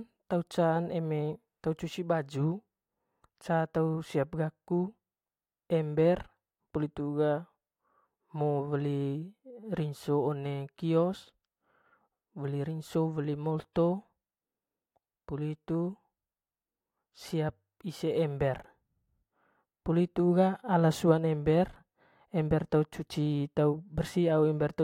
te can eme cuci baju ca siap gaaku ember poli hitu ga weli rinso one kios weli rinso weli moltto poli hitu siap ise ember poli hiytu ga ala suan ember te cuci agu ember te